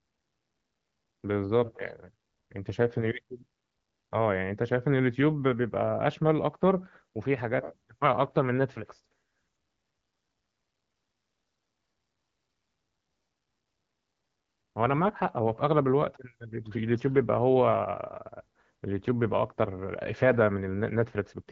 بالظبط يعني أنت شايف إن اليوتيوب- اه يعني أنت شايف إن اليوتيوب بيبقى أشمل أكتر وفيه حاجات أكتر من نتفليكس هو انا معاك حق هو في اغلب الوقت اليوتيوب بيبقى هو اليوتيوب بيبقى اكتر افاده من الن- نتفليكس